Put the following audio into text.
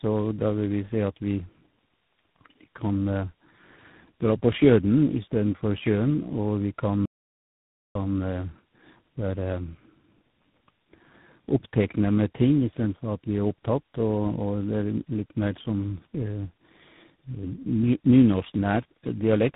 Så da vil vi si at vi vi kan dra på sjøen istedenfor sjøen, og vi kan kan være opptekne med ting istedenfor at vi er opptatt, og og det er en litt mer sånn n ny nynorsknær dialekt.